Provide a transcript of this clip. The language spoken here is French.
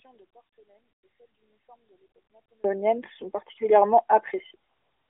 de porcelaine et celle d'uniformes de l'époque napoléonienne sont particulièrement appréciées.